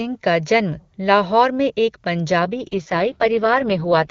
का जन्म लाहौर में एक पंजाबी ईसाई परिवार में हुआ